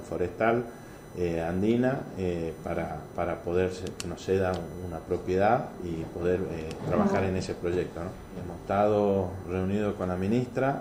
Forestal eh, Andina eh, para, poder que nos ceda una propiedad y poder trabajar en ese proyecto. Hemos estado reunidos con la ministra,